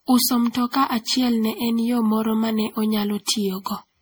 Uso mtoka achiel ne en yo moro ma ne onyalo tiyogo.